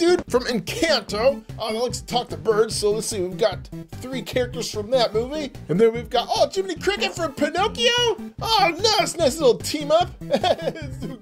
dude from Encanto. Oh, that likes to talk to birds. So let's see. We've got three characters from that movie. And then we've got, oh, Jiminy Cricket from Pinocchio. Oh, nice. Nice little team up. so